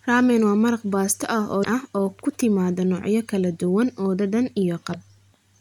Ramen waa maraq baasto ah oo ah oo ku timaada noocyo kala duwan oo dhadhan iyo